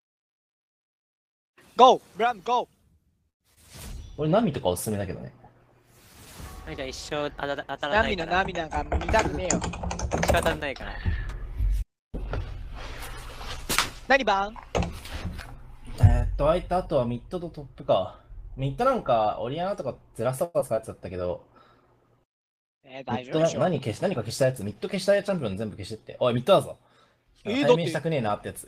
ゴーブラムゴー俺、ナミとかおすすめだけどね。ナじゃ一生当た当たらないから。ナミのナミなんか見たくねえよ。仕方ないから。何番ドワイト、あとはミッドとトップか。ミッドなんか、オリアナとかずらさが使うやつったけど、えー、大丈夫でしょ何消し何か消したやつ、ミッド消したやチャンピオン全部消してって。おい、ミッドだぞ。えー、対面したくねえなってやつ。